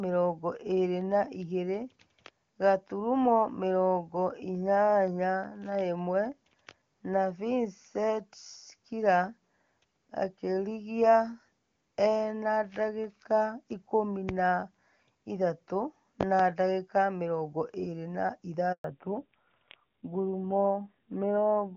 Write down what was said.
mirongo ĩrĩ na igĩrĩ gaturumo mĩrongo inyanya na ĩmwe na vincet kila akĩrigia e na dagĩka ikũmi na ithatũ na dagika mĩrongo ĩrĩ na ithathatũ gaturumo mĩrongo